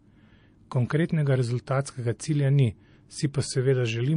Konkretnega rezultatskega cilja ni, si pa seveda želimo